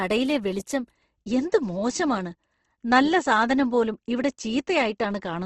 കടയിലെ വെളിച്ചം എന്ത് മോശമാണ്; നല്ല സാധനം പോലും ഇവിടെ ചീത്തയായിട്ടാണ് കാണുന്നത്.